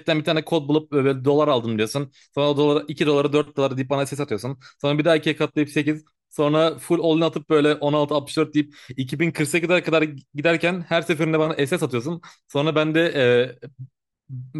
chatten bir tane kod bulup e, böyle dolar aldım diyorsun. Sonra o dolara 2 dolara 4 dolara deyip bana ses atıyorsun. Sonra bir daha 2'ye katlayıp 8. Sonra full all-in atıp böyle 16.64 deyip 2048'e kadar giderken her seferinde bana SS atıyorsun. Sonra ben de e,